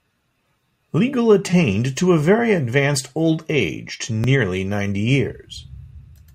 Legal attained to a very advanced old age to nearly ninety years.